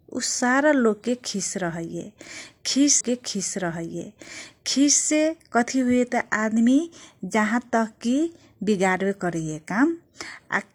सारा लोगके खिस रहैये । खिस से आदमी आदमी जहाँ तक कि कगारबे करैये ।